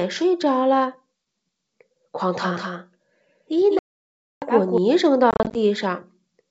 睡着了？哐当，伊果泥扔到了地上。